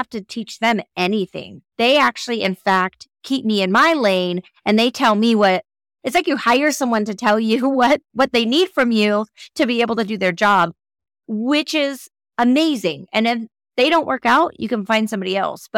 to teach them anything. They actually in fact keep me in my lane and they tell me what it's like you hire someone to tell you what what they need from you to be able to do their job, which is amazing. And if they don't work out, you can find somebody else.